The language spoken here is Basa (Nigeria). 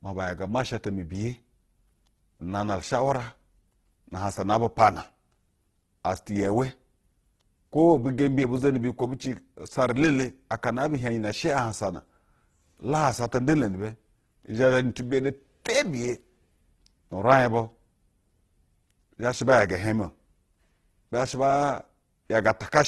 maa ba yaga masha ata mi biye. Nanda shawura na ahansa au bu pana. As te yeu kwo e bi gembi ebi xeni biyi kwo ebi ci usara elele, aka ɛe bi hiej iyi she ahana na la ahansa ata nda ule ni be, i zhe zhe ni timbiyono tebiye. Nu uraij bu. Bi zha yaga hiewe o. Bi zha ba yaga taka